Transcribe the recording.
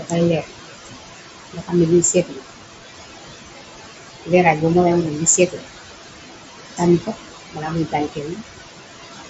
dafaay leer, nga xam ne lii seetu la. Leeraay boobu moo lay won ne lii seetu la, sànni ko balaa muy gaañ kenn.